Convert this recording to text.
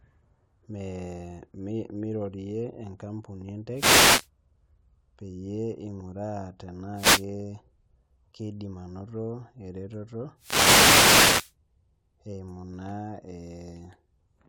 me, meirorie enkampuni enteke peyie ing'uraa tenaa ke keidim anoto ereteto yeyote eimu naa ee